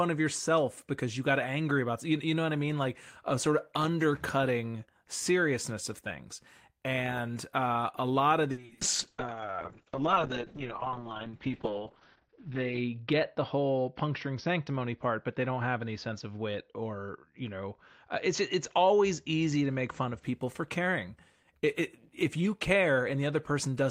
fun of yourself because you got angry about you, you know what I mean like a sort of undercutting seriousness of things and uh, a lot of these uh, a lot of the you know online people they get the whole puncturing sanctimony part but they don't have any sense of wit or you know uh, it's it's always easy to make fun of people for caring it, it, if you care and the other person